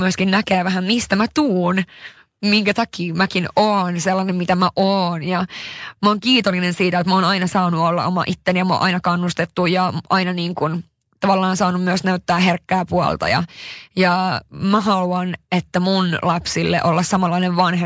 myöskin näkee vähän, mistä mä tuun, minkä takia mäkin oon sellainen, mitä mä oon. Ja mä oon kiitollinen siitä, että mä oon aina saanut olla oma itteni ja mä oon aina kannustettu ja aina niin kuin tavallaan saanut myös näyttää herkkää puolta. Ja, ja mä haluan, että mun lapsille olla samanlainen